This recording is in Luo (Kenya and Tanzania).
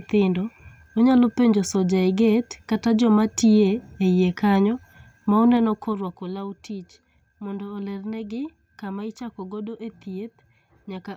nyithindo, onyalo penjo soja e gate kata joma tiyo eiye kanyo, moneno korwako law tich mondo oler negi kama ichako godo e thieth, nyaka